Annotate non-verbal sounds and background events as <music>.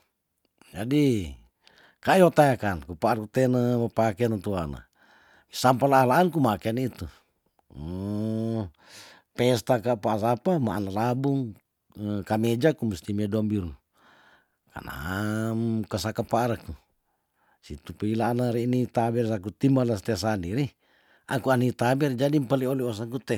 jadi kayo teakanku paar tene mo pakeanu tuama sampelalan kumake nitu <hesitation> pesta ka apa asape maan labung kameja komusti medom mbiru <hesitation> kesa kepaar situ peilane rei ni taber saku ti meles te sandiri akuani taa biar jadi pelioliosen ute